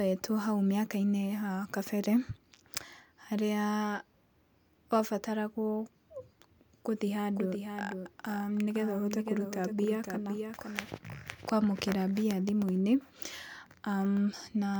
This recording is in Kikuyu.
yoetwo hau mĩaka-inĩ ya kabere, harĩa wabataragwo gũthiĩ handũ, nĩgetha ũhote kũruta mbia na kwamũkĩra mbia thimũ-inĩ, na